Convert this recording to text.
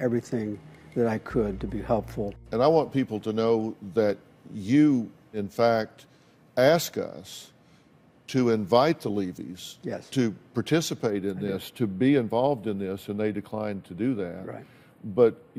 everything that I could to be helpful. And I want people to know that you, in fact, ask us to invite the Levies yes. to participate in I this, to be involved in this, and they declined to do that. Right. But